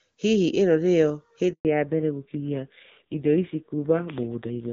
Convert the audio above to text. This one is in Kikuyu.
Hihi ĩno ni yo hĩndĩ ya mbere ngũkinyia indo ici kuuma mũgũnda